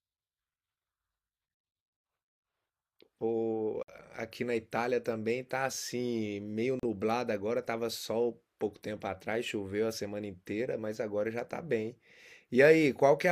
Pô, aqui na Itália também tá assim, meio nublado agora, tava sol pouco tempo atrás, choveu a semana inteira, mas agora já tá bem. E aí, qual que é